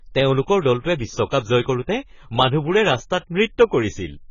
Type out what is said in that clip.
তেওঁলোকৰ দলটোৱে বিশ্বকাপ জয় কৰোঁতে মানুহবোৰে ৰাস্তাত নৃত্য কৰিছিল।